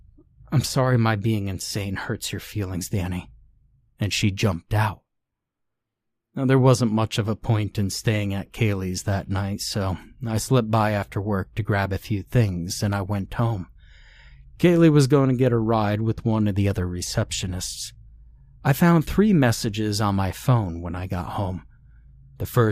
I'm sorry my being insane hurts your feelings, Danny. And she jumped out. Now, there wasn't much of a point in staying at Kaylee's that night, so I slipped by after work to grab a few things and I went home. Kaylee was going to get a ride with one of the other receptionists. I found three messages on my phone when I got home. The first